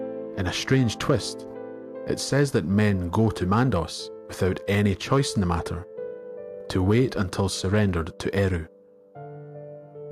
In a strange twist, it says that men go to Mandos without any choice in the matter, to wait until surrendered to Eru,